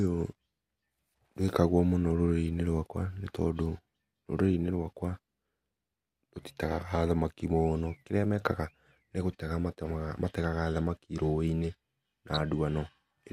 ũyũ, ndwĩkagwo mũno rũrĩrĩ-inĩ rwakwa ,nĩ tondũ rũrĩrĩ-inĩ rwakwa rũtitegaga thamaki mũno, kĩrĩa mekaga nĩ gũtega mategaga thamakĩ rũĩ-inĩ na ndwano, nĩ